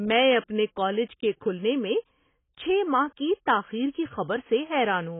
میں اپنے کالج کے کھلنے میں چھ ماہ کی تاخیر کی خبر سے حیران ہوں۔